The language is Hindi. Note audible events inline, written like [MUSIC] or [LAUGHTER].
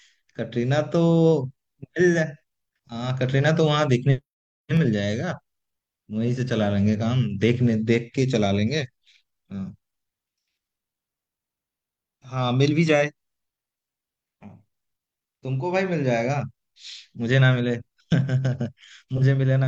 कटरीना तो मिल जाए हाँ कटरीना तो वहां देखने मिल जाएगा वहीं से चला लेंगे काम देखने देख के चला लेंगे हाँ हाँ मिल भी जाए हाँ, तुमको भाई मिल जाएगा मुझे ना मिले [LAUGHS] मुझे मिले ना